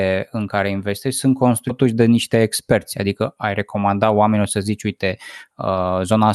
în care investești sunt construite totuși de niște experți, adică ai recomanda oamenilor să zici, uite, uh, zona